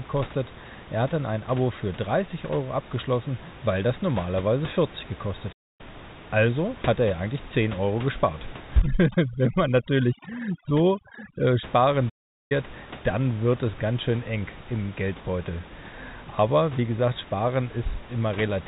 gekostet. Er hat dann ein Abo für 30 Euro abgeschlossen, weil das normalerweise 40 gekostet Also hat er ja eigentlich 10 Euro gespart. Wenn man natürlich so äh, Sparen definiert, dann wird es ganz schön eng im Geldbeutel. Aber wie gesagt, Sparen ist immer relativ.